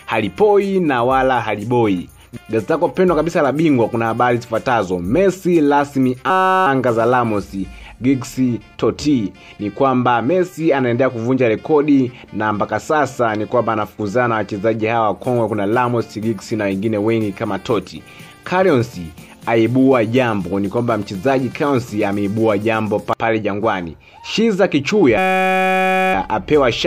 halipoi na wala haliboi. Gazeti lako pendwa kabisa la Bingwa kuna habari zifuatazo: Messi rasmi anga za lamos gigs toti Ni kwamba Messi anaendelea kuvunja rekodi na mpaka sasa ni kwamba anafukuzana na wachezaji hawa wakongwe, kuna lamos gigs na wengine wengi kama toti Carions aibua jambo, ni kwamba mchezaji kaunsi ameibua jambo pale Jangwani. Shiza Kichuya apewa